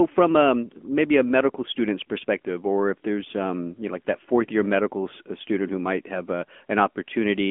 from um, maybe a medical student's perspective, or if there's um, you know, like that fourth year medical s- student who might have a, an opportunity